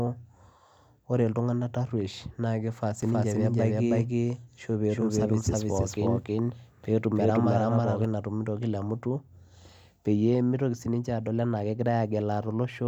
ore iltung'anak tarruesh naa kifaa sininche pebaiki ashu petum services pookin petum eramatata pookin natumito kila mtu peyie mitoki sininche ado enaa kegirae agelaa tolosho